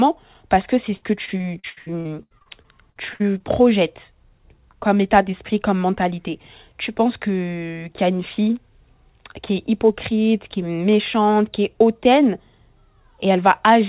parce que c'est ce que tu, tu, tu projettes comme état d'esprit, comme mentalité. Tu penses que qu'il y a une fille qui est hypocrite, qui est méchante, qui est hautaine, et elle va